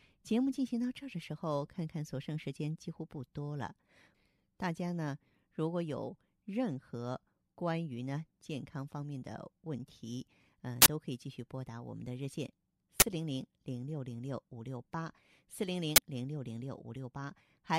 节目进行到这儿的时候，看看所剩时间几乎不多了。大家呢，如果有任何关于呢健康方面的问题，嗯，都可以继续拨打我们的热线四零零零六零六五六八四零零零六零六五六八，还